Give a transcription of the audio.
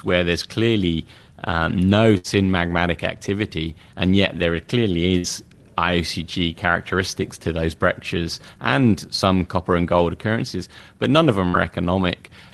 where there's clearly um, no synmagmatic activity, and yet there clearly is IOCG characteristics to those breccias and some copper and gold occurrences, but none of them are economic.